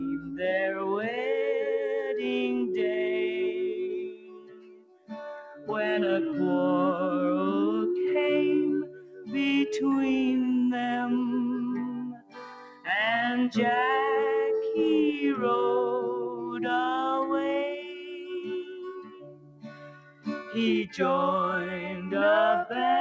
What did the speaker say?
their wedding day when a quarrel came between them and Jackie Rose. he joined a